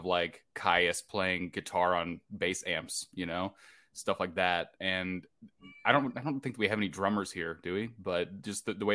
like Kyuss playing guitar on bass amps, you know? stuff like that. And I don't I don't think we have any drummers here, do we? But just the, the way